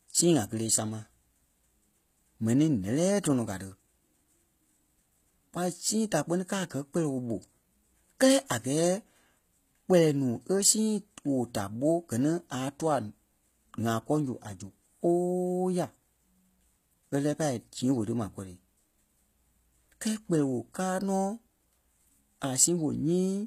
sii ŋa kélee sama. M̀ɛnii lɛ́lɛɛ dɔnɔ ka tí. Kwa sii da kpɛ́ni kaa gɛ kpɛlɛɛ woo ɓó kɛ́lɛ a gɛɛ kpɛlɛɛ núu e sii woo da ɓó gɛ ni a tua ŋakɔɔŋ su ŋa zu kóyaa é lɛ́ɛ pâi zii woo tí maa kɔri. Kɛɛ kpɛlɛ woo káa nɔ́ a sii woo nyii